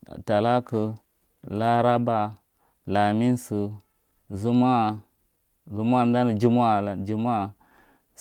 talaku, laraba, lamisu, zumawa, zumawa umdanu jumawa alan,